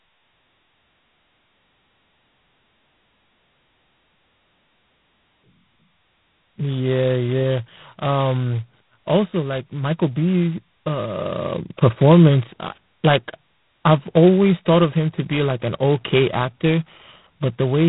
Yeah, yeah. Um, also like Michael B's uh performance, uh, like I've always thought of him to be like an okay actor, but the way